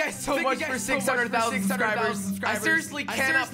Thank you guys so much for 600,000 subscribers. I seriously